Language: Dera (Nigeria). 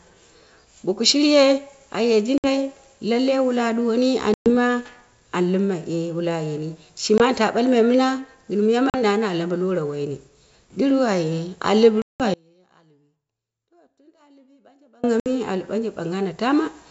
boku shirye, aye jrindai, lallei wula a ɗuwoni an yima an lɨmmai e wwa ayeni, shima anta ɓalmai mɨna gn miya moni nan na labe lova waine, ɗiru ai e a lipru? An ɓongha mi? Ale banje ɓangom ana tama